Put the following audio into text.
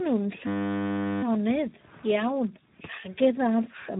nhw'n llonydd iawn rhag i'r arth